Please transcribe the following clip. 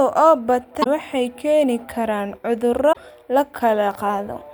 oo bataan waxay keeni karaan cuduro la kala qaado.